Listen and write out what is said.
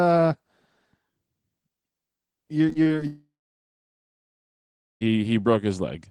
Uh, you're you're he he broke his leg.